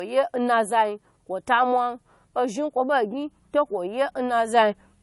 ye nnazai kwo ta mwa ozhi kwo bo gyn tokwo ye nazai